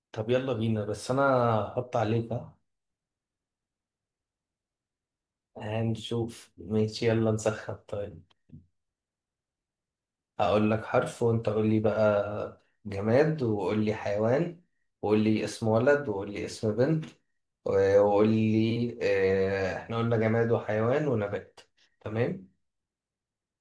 طب يلا بينا بس أنا هحط عليك هنشوف ماشي يلا نسخن طيب هقول لك حرف وانت قول لي بقى جماد وقول لي حيوان وقول لي اسم ولد وقول لي اسم بنت و- وقول لي آه، احنا قلنا جماد وحيوان ونبات تمام